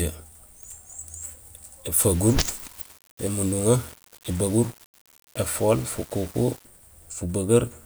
éfaguur, émunduŋo, ébaguur, éfool, fukuku, fubageer,